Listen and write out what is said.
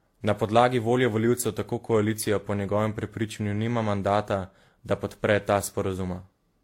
Na podlagi volje volivcev tako koalicija po njegovem prepričanju nima mandata, da podpre ta sporazuma.